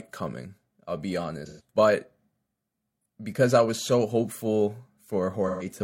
coming. I'll be honest, but because I was so hopeful for Jorge to